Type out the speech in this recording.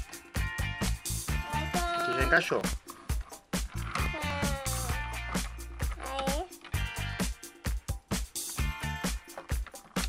Aqui já encaixou.